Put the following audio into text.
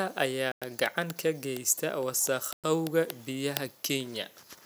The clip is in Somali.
ayaa gacan ka geysta wasakhowga biyaha Kenya.